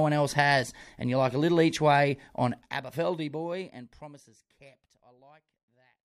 one else has. And you like a little each way on Aberfeldy Boy and Promises Kept. I like that.